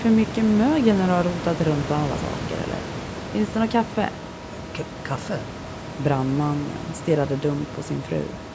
för mycket mögel när du har rotat runt bland alla saker eller? Finns det något kaffe? K kaffe? Brandmannen stirrade dumt på sin fru.